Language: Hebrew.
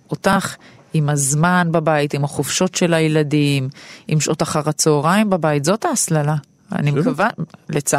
אותך עם הזמן בבית, עם החופשות של הילדים, עם שעות אחר הצהריים בבית, זאת ההסללה. אני מקווה, לצערי